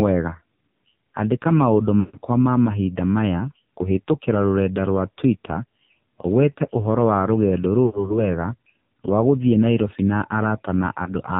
mwega, andĩka maundũ makwa ma mahinda maya kũhītũkīra rũrenda rũa tũita ũgweta ũhoro wa rũgendo rũrũ rũega rwa kuthiĩ Nairobi na arata na andũ a